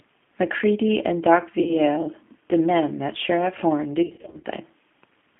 Macreedy and Doc Velie demand that Sheriff Horn do something.